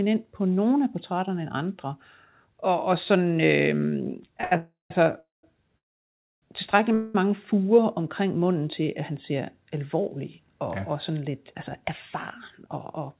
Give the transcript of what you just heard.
prominent på nogle af portrætterne end andre. Og, og sådan... Øhm, altså tilstrækkeligt mange fuger omkring munden til, at han ser alvorlig og, ja. og sådan lidt altså erfaren. Og, og